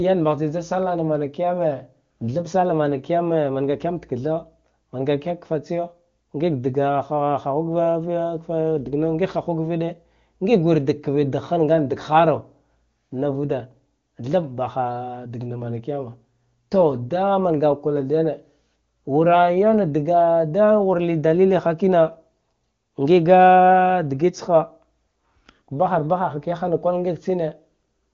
Yan bah tsitsa salla na manaki yame thabb sallah mana kiyame a manga kiya taktha manga kiya m ka fatsiya ngig dga ha hau hahu zna g viɗe ngig wur dag kiviɗ dag han gan dag hara navude thabb bahha ina mana kiyamap to da manga ha kula da yane wura yane dga da wur li da liliha kina ngiga digit tsha bahara bahaha ka kiyaha na kwal ngig tsine